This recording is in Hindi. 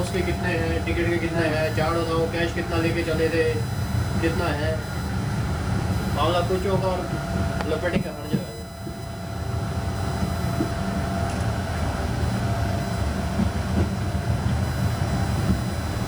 उसके कितने हैं टिकट के कितने हैं चार्ट बताओ कैश कितना लेके चले थे कितना है मामला कुछ होगा और लपेटेगा हर जगह